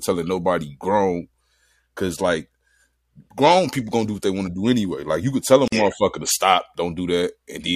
telling nobody grown, cause like grown people gonna do what they want to do anyway. Like you could tell a yeah. motherfucker to stop, don't do that, and